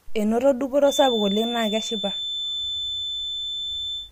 Enoto dupoto sapuk oleng' naa keshipa